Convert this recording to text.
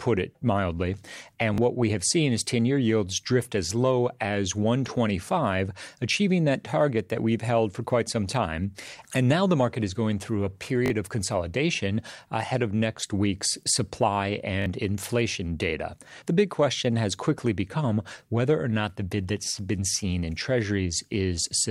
put it mildly. And what we have seen is 10 year yields drift as low as 125, achieving that target that we've held for quite some time. And now the market is going through a period of consolidation ahead of next week's supply and inflation data. The big question has quickly become whether or not the bid that's been seen in treasuries is